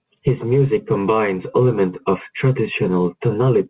His music combines elements of traditional tonality